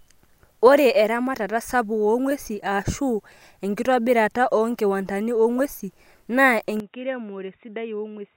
Ore eramatata sapuk oongwesi aashu enkitobirata oonkiwandani oongwesi naa enkiremore sidai oongwesi.